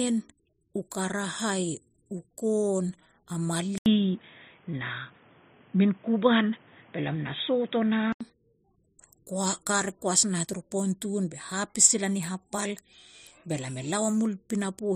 u karahai, u kon, a mali, na min kuban. Be lam a sot o nom, ba kar e kuas a na turu pontun, be hapis i lan i hapal, be lam e la ua mul i pinapo